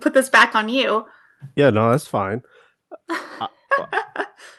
put this back on you. Yeah, no, that's fine. I,